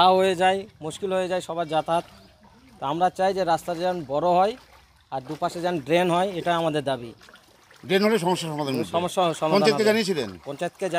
হয়ে যায় মুশকিল হয়ে যায় সবার যাতায়াত তো আমরা চাই যে রাস্তা যেন বড় হয় আর দুপাশে যেন ড্রেন হয় এটা আমাদের দাবি ড্রেন হলে সমস্যা সমাধান সমস্যা সমাধান জানিয়েছিলেন পঞ্চায়েতকে